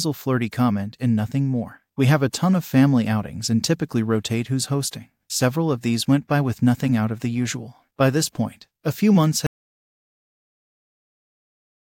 flirty comment and nothing more. We have a ton of family outings and typically rotate who's hosting. Several of these went by with nothing out of the usual. By this point, a few months had